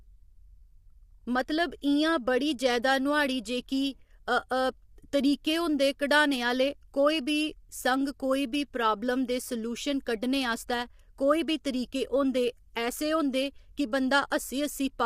मतलब इ'यां बड़ी जैदा नुआढ़ी जेह्की अ अ तरीके होंदे कढाने आह्‌ले कोई बी संग कोई बी प्राब्लम दे सलूशन कड्डने आस्तै कोई बी तरीके होंदे ऐसे होंदे कि बंदा हस्सी हस्सी